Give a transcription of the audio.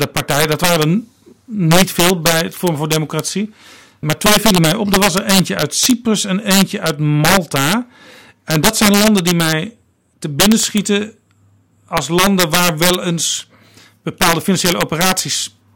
de partij. Dat waren er niet veel bij het Forum voor Democratie. Maar twee vielen mij op. Er was er eentje uit Cyprus en eentje uit Malta. En dat zijn landen die mij te binnen schieten als landen waar wel eens bepaalde financiële operaties